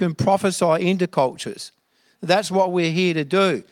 can prophesy into cultures. That's what we're here to do.